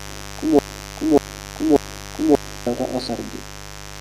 kumok ekwetata osarge